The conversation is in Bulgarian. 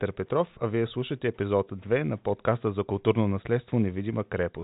Петров, а вие слушате епизод 2 на подкаста за културно наследство Невидима крепост.